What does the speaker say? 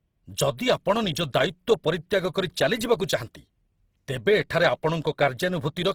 ଯଦି ଆପଣ ନିଜ ଦାୟିତ୍ୱ ପରିତ୍ୟାଗ କରି ଚାଲିଯିବାକୁ ଚାହାଁନ୍ତି, ତେବେ ଏଠାରେ ଆପଣଙ୍କ କାର୍ଯ୍ୟାନୁଭୂତିର